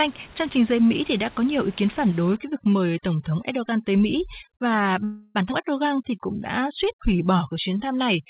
anh, trong trình giới Mỹ thì đã có nhiều ý kiến phản đối cái việc mời Tổng thống Erdogan tới Mỹ và bản thân Erdogan thì cũng đã suýt hủy bỏ cái chuyến thăm này. À,